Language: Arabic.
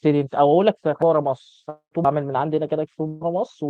ابتدي انت او اقول لك خليها اعمل من عندنا كده طوبه ورا مصر